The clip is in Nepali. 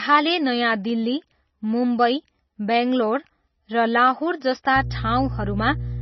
शाहले नयाँ दिल्ली, मुम्बई, बेङ्गलोर र लाहोर जस्ता ठाउँहरूमा